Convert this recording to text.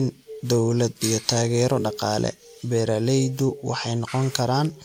dowlad, iyo taageero dhaqaale, beeraleydu waxay noqon karaan